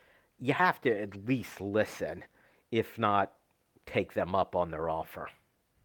You have to at least listen, if not take them up on their offer.